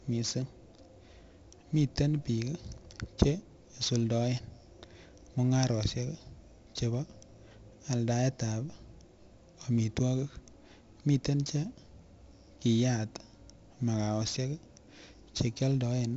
mising miten bik Che isuldoen mungarosiek Chebo aldaet ab amitwogik miten Che kiyat makosaisiek Che kialdaen